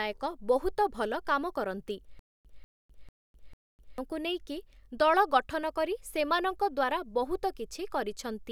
ବହୁତ ଭଲ କାମ କରନ୍ତି, ମହିଳାମାନଙ୍କୁ ନେଇକି ଦଳ ଗଠନ କରି ସେମାନଙ୍କ ଦ୍ଵାରା ବହୁତ କିଛି କରିଛନ୍ତି